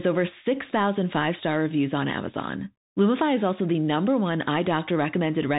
over 6,000 five star reviews on Amazon. Lumify is also the number one eye doctor recommended